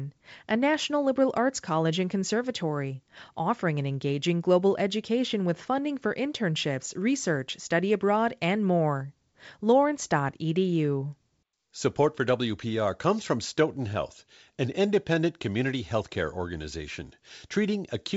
a national liberal arts college and conservatory, offering an engaging global education with funding for internships, research, study abroad, and more. Lawrence.edu. Support for WPR comes from Stoughton Health, an independent community healthcare organization treating acute